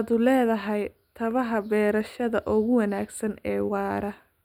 leedahay tabaha beerashada ugu wanaagsan ee waara.